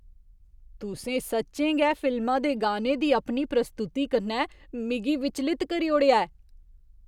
तुसें सच्चें गै फिल्मा दे गाने दी अपनी प्रस्तुति कन्नै मिगी विचलत करी ओड़ेआ ऐ!